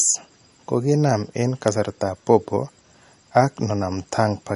kokinam eng kasartaap popo ak nonamtang